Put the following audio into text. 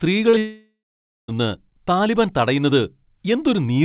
സ്ത്രീകളെ നിന്ന് താലിബാൻ തടയുന്നത് എന്തൊരു